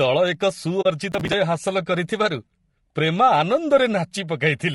ଦଳ ଏକ ସୁଅର୍ଜିତ ବିଜୟ ହାସଲ କରିଥିବାରୁ ପ୍ରେମା ଆନନ୍ଦରେ ନାଚି ପକାଇଥିଲେ।